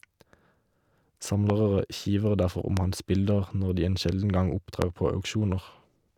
Samlere kiver derfor om hans bilder, når de en sjelden gang opptrer på auksjoner.